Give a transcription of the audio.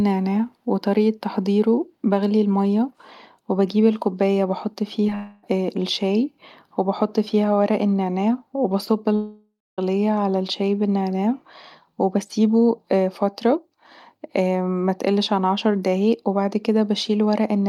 بالنعناع وطريقة تحضيره بغلي الميه واجيب الكوبايه واحط فيها الشاي وبحط فيها ورق النعناع وبصب المغليه علي الشاي بالنعناع وبسيبه فتره متقلش عن عشر دقايق وبعد كدا بشيل ورق